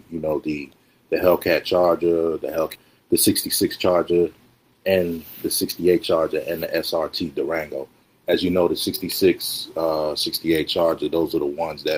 you know the the Hellcat Charger, the Hellcat the 66 Charger, and the 68 Charger, and the SRT Durango. As you know, the 66, uh, 68 Charger, those are the ones that